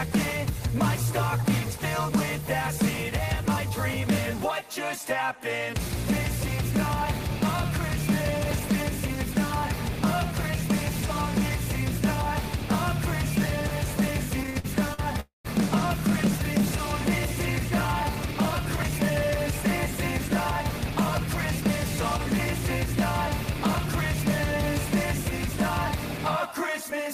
always tapping.